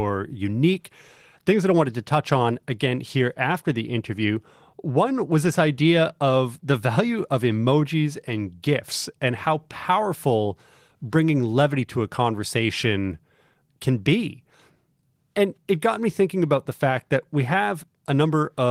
or unique. Things that I wanted to touch on again here after the interview. One was this idea of the value of emojis and GIFs and how powerful bringing levity to a conversation can be. And it got me thinking about the fact that we have a number of